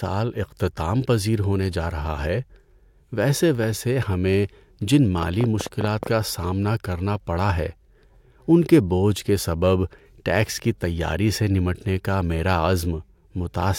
سال اختتام پذیر ہونے جا رہا ہے، ویسے ویسے ہمیں جن مالی مشکلات کا سامنا کرنا پڑا ہے ان کے بوجھ کے سبب ٹیکس کی تیاری سے نمٹنے کا میرا عزم متاثر